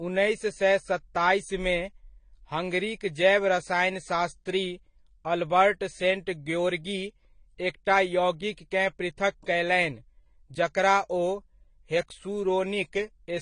उन्नैस सए सत्ताइसमे, हंगरीक जैव रसायनशास्त्री अल्बर्ट सेंट ग्योर्गी एकटा यौगिककेँ पृथक कयलनि जकरा ओ हेक्सुरोनिक